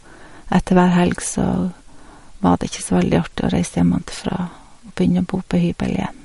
Etter hver helg så var det ikke så veldig artig å reise jæmmantifra og begynne å bo på hybel igjen.